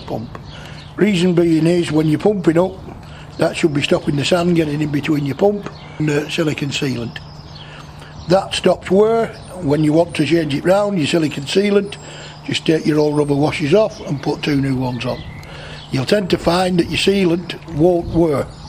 pump. Reason being is when you're pumping up, that should be stopping the sand getting in between your pump and the silicone sealant. That stops wear when you want to change it round, your silicone sealant, just take your old rubber washes off and put two new ones on. You'll tend to find that your sealant won't wear,